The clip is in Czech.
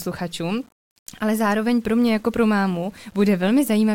posluchačům. Ale zároveň pro mě jako pro mámu bude velmi zajímavý